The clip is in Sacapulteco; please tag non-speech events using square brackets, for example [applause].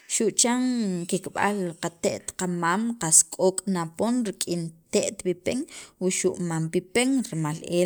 [noise] xu' chan kikb'aj qate't qamam qas k'ok' na pon rik'in te't pi pen wuxu' mam pipen rimal